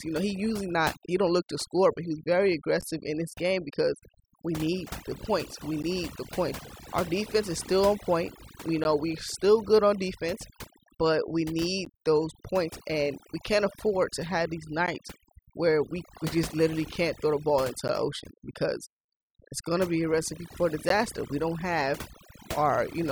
You know he usually not he don't look to score, but he's very aggressive in this game because we need the points. We need the points. Our defense is still on point. You know we're still good on defense but we need those points and we can't afford to have these nights where we, we just literally can't throw the ball into the ocean because it's going to be a recipe for disaster. We don't have our, you